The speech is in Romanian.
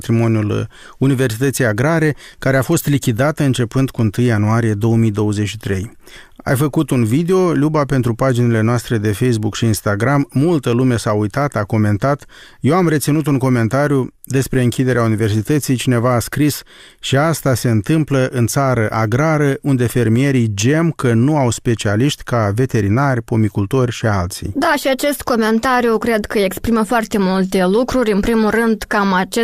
patrimoniul uh, Universității Agrare, care a fost lichidată începând cu 1 ianuarie 2023. Ai făcut un video, Luba, pentru paginile noastre de Facebook și Instagram. Multă lume s-a uitat, a comentat. Eu am reținut un comentariu despre închiderea universității. Cineva a scris și asta se întâmplă în țară agrară, unde fermierii gem că nu au specialiști ca veterinari, pomicultori și alții. Da, și acest comentariu cred că exprimă foarte multe lucruri. În primul rând, că Cam acesta